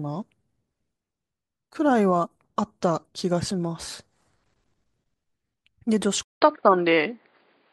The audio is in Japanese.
なくらいはあった気がします。で、女子校だったんで、